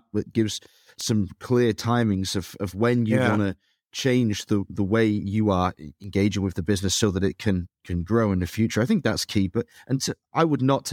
that gives some clear timings of, of when you yeah. want to change the the way you are engaging with the business so that it can can grow in the future. I think that's key. But and to, I would not